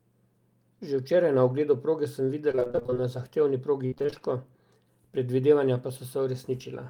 Že včeraj na ogledu proge sem videla, da bo na zahtevni progi težko, predvidevanja pa so se uresničila.